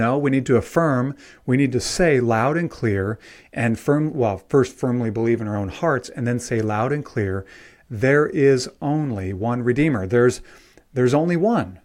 know, we need to affirm, we need to say loud and clear, and firm, well, first firmly believe in our own hearts, and then say loud and clear, there is only one Redeemer. There's, there's only one.